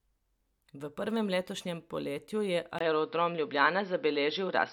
V prvem letošnjem polletju je Aerodrom Ljubljana zabeležil rast